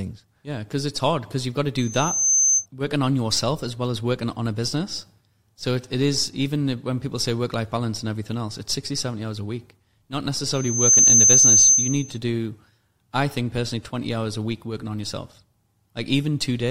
things? Yeah, because it's hard because you've got to do that working on yourself as well as working on a business. So it, it is, even when people say work life balance and everything else, it's 60, 70 hours a week. Not necessarily working in the business. You need to do, I think personally, 20 hours a week working on yourself. Like even today,